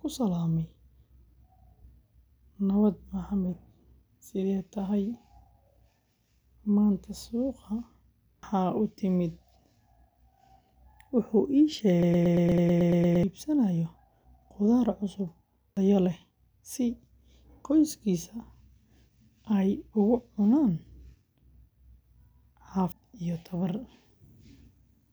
usalame nawaad Mohamed sethetahay manta suqa maxa utiimid wuxu iisheg iibsaanayo qudaar taya leh si qoyskiisu ugu cunaan cafimad iyo tamar